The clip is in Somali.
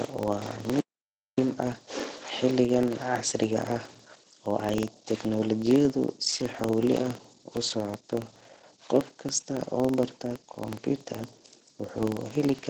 waa mid muhiim ah xiligan casriga ah oo ay teknolojiyadu ay si xowli ah u socoto, qofkiista oo barta computer wuxuu heli